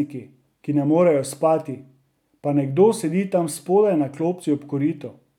ki ne morejo spati, pa nekdo sedi tam spodaj na klopci ob koritu.